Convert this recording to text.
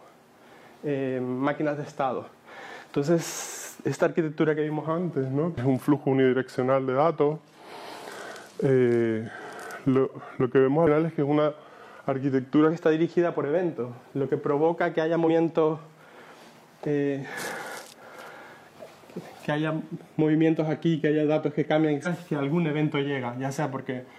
eh, máquinas de estado. Entonces, esta arquitectura que vimos antes, es un flujo unidireccional de datos, eh, lo, que vemos final es que es una arquitectura que está dirigida por eventos, lo que provoca que haya movimientos eh, que haya movimientos aquí, que haya datos que cambian, etcétera, es que algún evento llega, ya sea porque